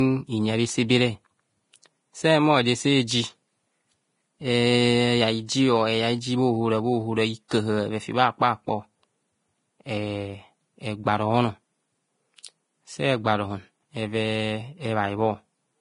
inyi abhasa bhare, se humo bhasaji, eyai ji, eyai ji bhaohara ikahaa evaa afi bha kpakpo, egba rohonọ se gbarohon eve bae bho